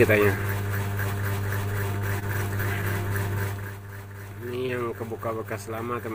katanya ini yang kebuka bekas lama